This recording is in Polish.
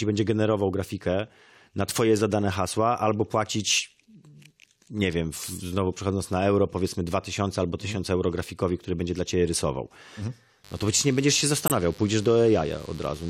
ci będzie generował grafikę na twoje zadane hasła, albo płacić nie wiem, znowu przechodząc na euro, powiedzmy 2000 albo 1000 euro grafikowi, który będzie dla ciebie rysował. Mhm no to przecież nie będziesz się zastanawiał, pójdziesz do AI od razu.